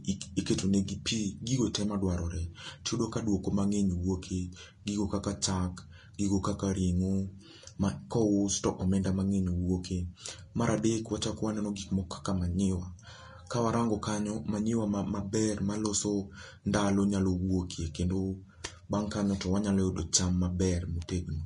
iketo ne gi pii gigo tee madwarore iyudo ka dwoko mangeny wuokie gigo kaka chak gigo kaka ringo makousi to omenda mangeny wuokie. Maradek wachak waneno gik moko kaka manure kawarango kanyo manure maber maloso ndalo nyalo wuoke kendo bang kanyo to wanyalo yudo cham maber motegno.